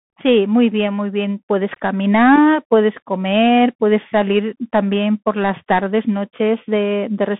sí, muy bien, muy bien. Puedes caminar, puedes comer, puedes salir también por las tardes, noches de, de